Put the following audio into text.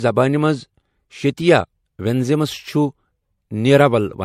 زبانہِ منٛز شیتیا ونیزمَس چھُ نیراول